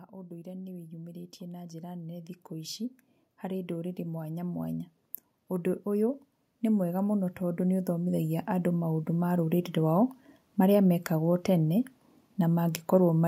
ũndũire nĩ wĩyumĩrĩtie na njĩra nene thikũ ici harĩ ndũrĩrĩ mwanya mwanya. Ũndũ ũyũ nĩ mwega mũno tondũ nĩ ũthomithagia andũ maũndũ ma rũrĩrĩ rwao marĩa mekagwo tene na mangĩkorwo